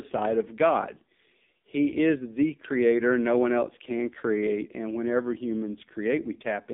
side of God. He is the creator, no one else can create. And whenever humans create, we tap